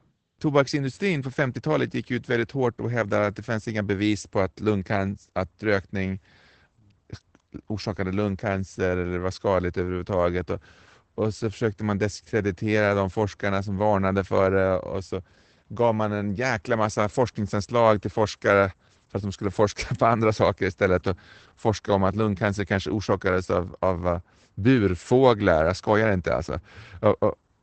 Tobaksindustrin på 50-talet gick ut väldigt hårt och hävdade att det fanns inga bevis på att, att rökning orsakade lungcancer eller var skadligt överhuvudtaget. Och, och så försökte man diskreditera de forskarna som varnade för det och så gav man en jäkla massa forskningsanslag till forskare för att de skulle forska på andra saker istället och forska om att lungcancer kanske orsakades av, av uh, burfåglar. Jag skojar inte alltså. Och, och,